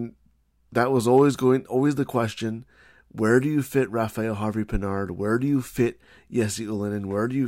that was always going always the question: where do you fit Rafaël Harvey-Pinard? Where do you fit Jesse Ylönen? Where do you